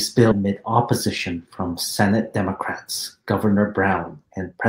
bills amid opposition from Senate Democrats, Governor Brown, and